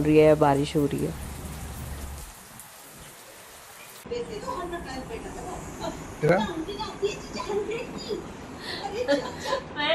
रही है या बारिश हो रही है मैं